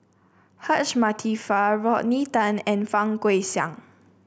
Hajjah Fatimah Rodney Tan and Fang Guixiang